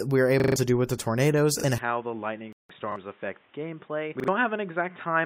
we're able to do with the tornadoes and how the lightning storms affect gameplay. We don't have an exact time